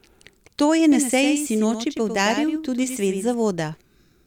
To je na seji sinoči poudaril tudi svet zavoda.